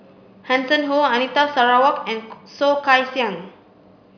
Hanson Ho Anita Sarawak and Soh Kay Siang